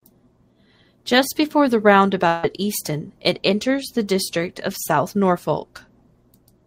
Just before the roundabout at Easton, it enters the district of South Norfolk.